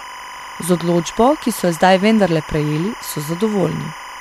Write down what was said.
Z odločbo, ki so jo zdaj vendarle prejeli, so zadovoljni.